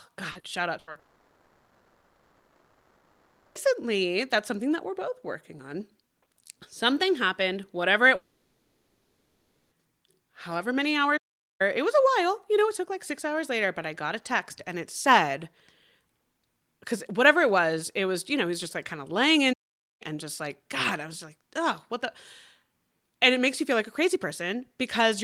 God, shout out to our recently, that's something that we're both working on. Something happened, whatever it however many hours it was a while, you know, it took like six hours later, but I got a text and it said, because whatever it was, it was, you know, he was just like kind of laying into and just like, God, I was like, oh, what the. And it makes you feel like a crazy person because